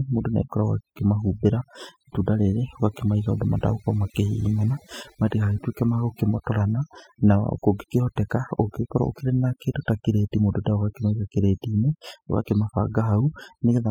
mũndũ nĩ agĩkoragwo agĩkĩmahumbĩra, itunda rĩrĩ ũgakĩmaiga ũndũ matagũkorwo makĩhihinyana, matigagĩtũĩke ma kũmotorana, na kũngĩkĩhoteka, ũngĩgĩkorwo ũkĩrĩ na kĩndũ ta kirĩti mũndũ no ũkĩmaige kirĩti-inĩ, ũgakĩmabanga hau nĩ getha